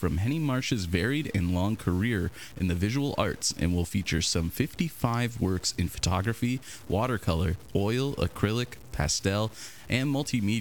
from Henny Marsh's varied and long career in the visual arts and will feature some 55 works in photography, watercolor, oil, acrylic, pastel, and multimedia